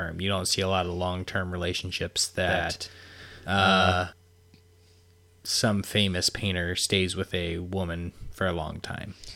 term. You don't see a lot of long term relationships that uh, some famous painter stays with a woman for a long time.